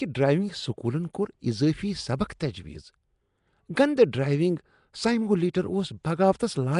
driving سکولن کوٚر اضٲفی سبق تجویز، گندٕ ڈرائیونگ سایمولیٹر اوس بغاوتس لایق